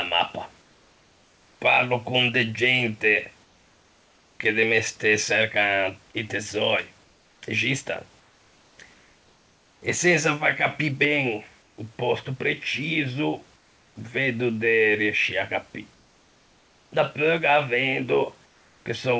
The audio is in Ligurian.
mappa, parlo con de gente che de mestê çercan i tesöi - existan - e sensa fâ capî ben o pòsto preciso, veddo de riescî à capî; dapeu gh'â vendo, che s'ô